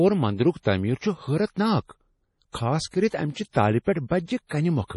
مندرٗك تعمیر چھ حیرت ناک، خاصكرِتھ امہ چہ تالہِ پیٹھ بجہ کنیہ مۄکھٕ